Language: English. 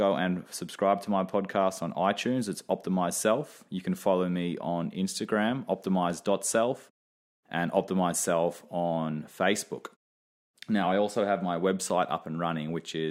go and subscribe to my podcast on iTunes. It's Optimize Self. You can follow me on Instagram, optimize.self and optimize self on Facebook. Now, I also have my website up and running, which